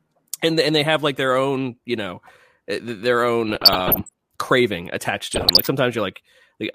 And and they have like their own, you know, eh, their own um craving attached to them. Like sometimes you're like, like